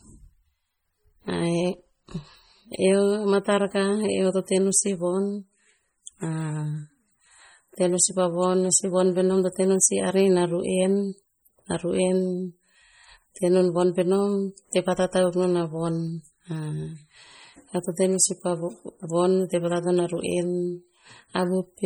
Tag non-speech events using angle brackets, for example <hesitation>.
eo mata rakah, eo to te no sih von. <hesitation> teno sih pah von asi von penom to tenon sih arihin na ru'en- na ru'en, tenon von penom tevatat akuk non von. <hesitation> Eo to teno sih pa <hesitation> von, tevat non a ru'en, avu